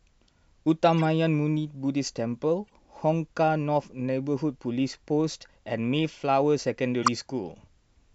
Uttamayanmuni Buddhist Temple Hong Kah North Neighbourhood Police Post and Mayflower Secondary School